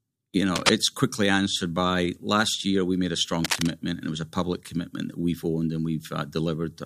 you know, it's quickly answered by last year we made a strong commitment, and it was a public commitment that we've owned and we've uh, delivered,